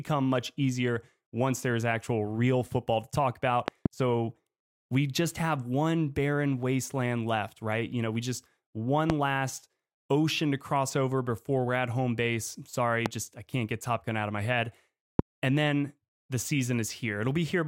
become much easier once there's actual real football to talk about. So we just have one barren wasteland left, right? You know, we just one last ocean to cross over before we're at home base. Sorry, just I can't get Top Gun out of my head. And then the season is here. It'll be here